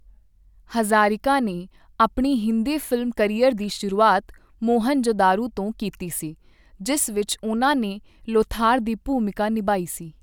ਹਜ਼ਾਰਿਕਾ ਨੇ ਆਪਣੀ Hindi film career ਦੀ ਸ਼ੁਰੂਆਤ 'ਮੋਹਨਜੋਦਾਰੋ ' ਤੋਂ ਕੀਤੀ ਸੀ, ਜਿਸ ਵਿੱਚ ਉਨ੍ਹਾਂ ਨੇ 'ਲੋਥਾਰ' ਦੀ ਭੂਮਿਕਾ ਨਿਭਾਈ ਸੀ।